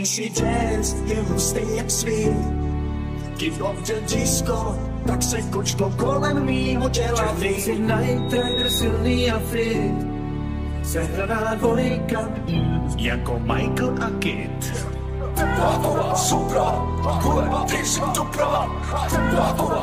si čest, je hustý jak svý v lovce disco, tak se kočko kolem mýho těla Černý si Night Rider silný a fit Sehraná dvojka Jako Michael a Kit. Temperatura supra, curva 300 pra Temperatura